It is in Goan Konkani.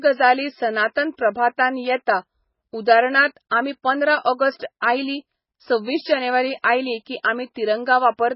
गजाली सनातन प्रभातान येता उदारणात आमी पंदरा ऑगस्ट आयली सव्वीस जानेवारी आयली की आमी तिरंगा वापरतात